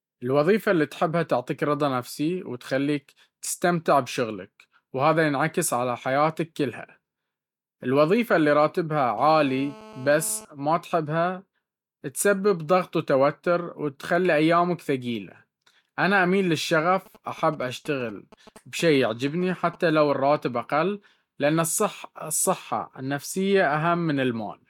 الوظيفة اللي تحبها تعطيك رضا نفسي، وتخليك تستمتع بشغلك، وهذا ينعكس على حياتك كلها. الوظيفة اللي راتبها عالي بس ما تحبها تسبب ضغط وتوتر، وتخلي أيامك ثقيلة. أنا أميل للشغف، أحب أشتغل بشي يعجبني حتى لو الراتب أقل، لأن الصحة النفسية أهم من المال.